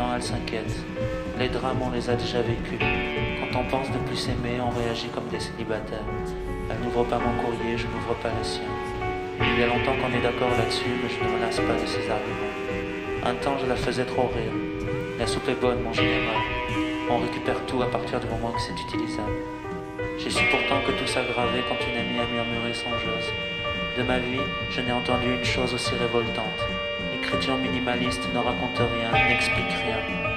elle s'inquiète. Les drames, on les a déjà vécus. Quand on pense ne plus s'aimer, on réagit comme des célibataires. Elle n'ouvre pas mon courrier, je n'ouvre pas le sien. Il y a longtemps qu'on est d'accord là-dessus, mais je ne menace pas de ses arguments. Un temps, je la faisais trop rire. La soupe est bonne, mon général. On récupère tout à partir du moment que c'est utilisable. J'ai su pourtant que tout s'aggravait quand une amie a murmuré songeuse. De ma vie, je n'ai entendu une chose aussi révoltante. Les chrétiens minimalistes ne racontent rien, n'explique rien.